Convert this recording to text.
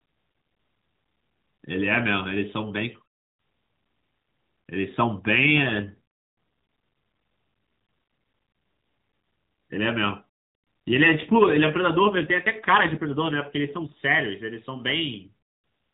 Ele é mesmo. Eles são bem. Eles são bem. é, Ele é mesmo. E ele é tipo, ele é um predador, ele tem até cara de predador, né? Porque eles são sérios, eles são bem